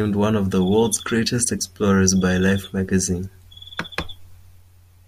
one of the world's great explorers by "Life" magazine.